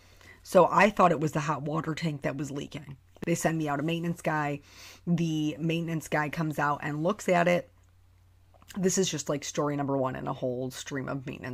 So I thought it was the hot water tank that was leaking. They send me out a maintenance guy. The maintenance guy comes out and looks at it this is just like story number one in a whole stream of maintenance